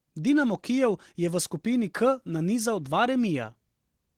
Dinamo Kijev je v skupini K nanizal dva remija.